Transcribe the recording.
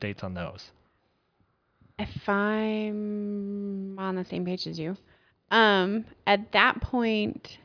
updates on those. If I'm on the same page as you, um, at that point,